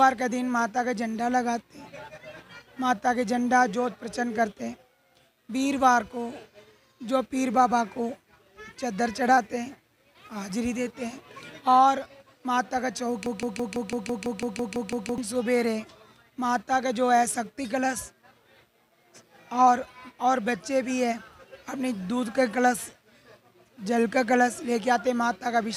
का दिन माता का झंडा लगाते माता के झंडा जोत प्रचन करते वीरवार को जो पीर बाबा को चद्दर चढ़ाते हैं हाजिरी देते हैं और माता का चौकी सुबेरे माता का जो है शक्ति कलश और और बच्चे भी है अपनी दूध का कलश जल का कलश लेके आते माता का